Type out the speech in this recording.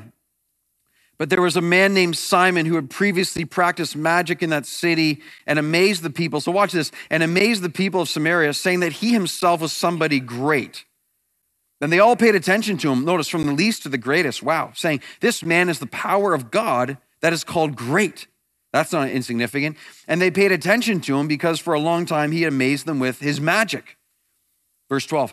but there was a man named Simon who had previously practiced magic in that city and amazed the people. So, watch this and amazed the people of Samaria, saying that he himself was somebody great. Then they all paid attention to him. Notice from the least to the greatest. Wow. Saying, This man is the power of God that is called great. That's not insignificant. And they paid attention to him because for a long time he amazed them with his magic. Verse 12.